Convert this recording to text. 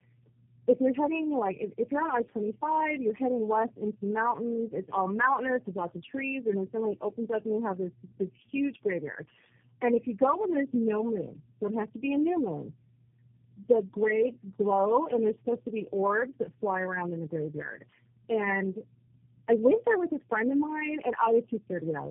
if you're heading like if, if you're on I twenty five, you're heading west into the mountains. It's all mountainous. There's lots of trees, and then suddenly it opens up, and you have this this huge graveyard. And if you go when there's no moon, so it has to be a new moon. The graves glow, and there's supposed to be orbs that fly around in the graveyard. And I went there with a friend of mine and I was too scared to get out of